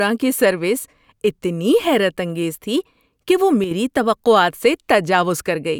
کی سروس اتنی حیرت انگیز تھی کہ وہ میری توقعات سے تجاوز کر گئی!